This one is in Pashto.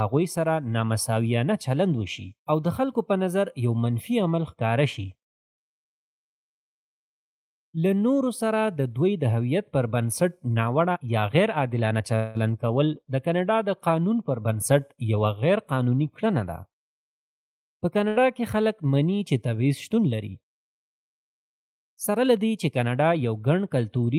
هغوی سره نامساویانه چلند وشي او د خلکو په نظر یو منفي عمل ښکاره شي له نورو سره د دوی د هویت پر بنسټ ناوړه یا غیر عادلانه چلند کول د کاناډا د قانون پر بنسټ یو غیر قانوني کړنه ده په کاناډا کې خلک مني چې تبعیض شتون لري سره لدی چې کاناډا یو ګڼ کلتوریز